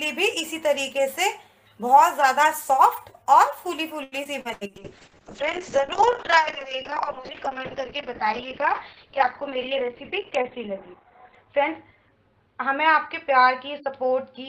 भी इसी तरीके से बहुत ज़्यादा सॉफ्ट और फूली फूली सी बनेंगी तो फ्रेंड्स ज़रूर ट्राई करिएगा और मुझे कमेंट करके बताइएगा कि आपको मेरी ये रेसिपी कैसी लगी फ्रेंड्स हमें आपके प्यार की सपोर्ट की